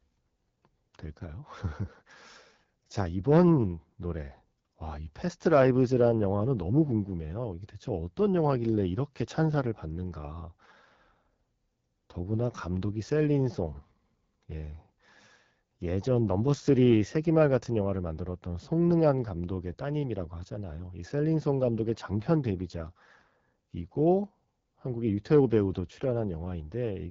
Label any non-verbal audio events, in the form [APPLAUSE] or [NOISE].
될까요? [LAUGHS] 자, 이번 노래. 와, 이 패스트 라이브즈란 영화는 너무 궁금해요. 이게 대체 어떤 영화길래 이렇게 찬사를 받는가. 더구나 감독이 셀린송. 예, 예전 넘버3 세기말 같은 영화를 만들었던 송능한 감독의 따님이라고 하잖아요. 이 셀린송 감독의 장편 데뷔작이고 한국의 유태호 배우도 출연한 영화인데